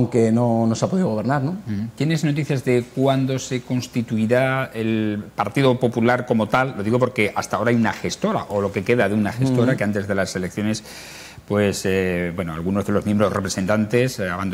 aunque no, nos se ha podido gobernar. ¿no? ¿Tienes noticias de cuándo se constituirá el Partido Popular como tal? Lo digo porque hasta ahora hay una gestora, o lo que queda de una gestora, que antes de las elecciones pues bueno, algunos de los miembros representantes eh,